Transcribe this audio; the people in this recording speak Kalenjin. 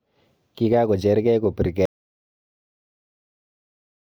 Kikakochergei kopirgei